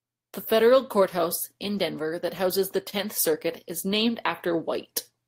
The federal courthouse in Denver that houses the Tenth Circuit is named after White.